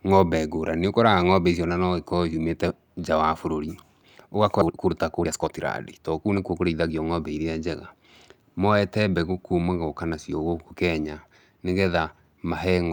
ng'ombe ngũrani. Nĩ ũkoraga ng'ombe icio ona no cikorwo ciumĩte nja wa bũrũri. Ũgakora kũndũ ta kũrĩa Scotland tondũ kũu nĩkuo kũrĩithagio ng'ombe irĩa njega. Moete mbegũ kũu magoka nacio gũkũ Kenya nĩgetha mahe